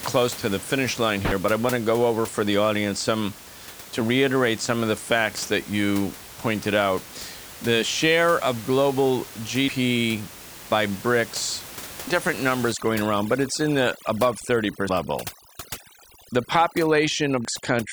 close to the finish line here, but I want to go over for the audience some, to reiterate some of the facts that you pointed out. The share of global GDP by BRICS, different numbers going around, but it's in the above 30% level the population of BRICS